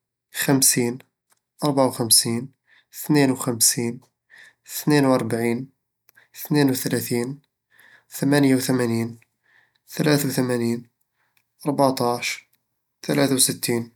خمسين، وأربعة وخمسين، اثنان وخمسين، اثنان وأربعين، اثنان وثلاثين، ثمانية وثمانين، ثلاثة وثمانين، أربعة عشر، ثلاثة وستين